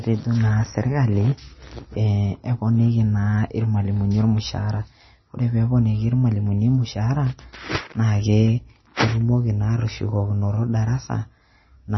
Ketejo naa sirkali eponiki naa irmualimuni ormushaara. ore pee eponiki irmualimuni ormushaara, na ketumoki naa atushukokinoto darasa